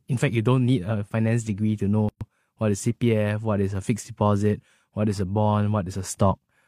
in fact you don't need a finance degree to know what is cpf what is a fixed deposit what is a bond what is a stock